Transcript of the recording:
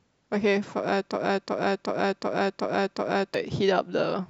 okay f~ uh to like heat up the